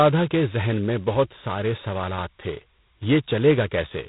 کے ذہن میں بہت سارے سوالات تھے. یہ چلے گا کیسے؟